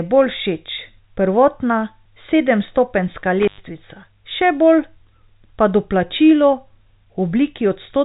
bolj všeč prvotna sedemstopenjska lestvica, še bolj pa doplačilo v obliki